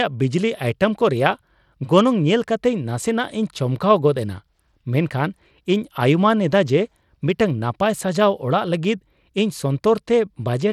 ᱨᱮᱭᱟᱜ ᱵᱤᱡᱽᱞᱤ ᱟᱭᱴᱮᱢ ᱠᱚ ᱨᱮᱭᱟᱜ ᱜᱚᱱᱚᱝ ᱧᱮᱞ ᱠᱟᱛᱮ ᱱᱟᱥᱮᱱᱟᱜ ᱤᱧ ᱪᱚᱢᱠᱟᱣ ᱜᱚᱫ ᱮᱱᱟ, ᱢᱮᱱᱠᱷᱟᱱ ᱤᱧ ᱟᱭᱩᱢᱟᱹᱱ ᱮᱫᱟ ᱡᱮ ᱢᱤᱫᱴᱟᱝ ᱱᱟᱯᱟᱭ ᱥᱟᱡᱟᱣ ᱚᱲᱟᱜ ᱞᱟᱹᱜᱤᱫ ᱤᱧ ᱥᱚᱱᱛᱚᱨ ᱛᱮ ᱵᱟᱡᱮᱴ